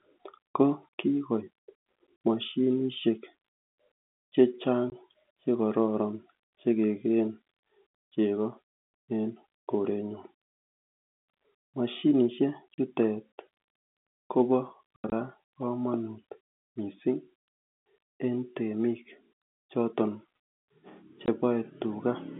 ko kikoit moshinishek Checheng chekororon chekekeen cheko en korenyon, moshinishek chutet Kobo kora komonut missing en temik choton chebole tugaa